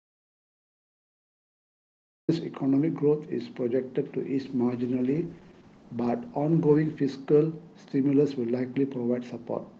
China's economic growth is projected to ease marginally but ongoing fiscal stimulus will likely provide support